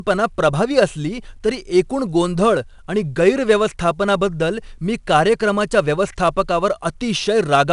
प्रभावी असली तरी एकूण गोंधळ आणि गैरव्यवस्थापनाबद्दल मी कार्यक्रमाच्या व्यवस्थापकावर अतिशय रागावलो